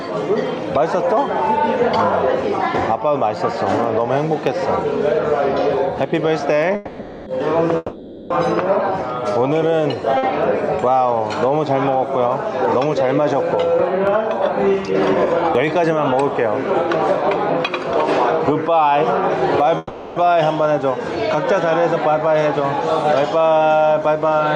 맛있었어? 아빠도 맛있었어. 너무 행복했어. 해피 베이스데이 오늘은 와우 너무 잘 먹었고요. 너무 잘 마셨고 여기까지만 먹을게요 굿바이 바이바이 한번 해줘 각자 자리에서 바이바이 해줘 바이바이 바이바이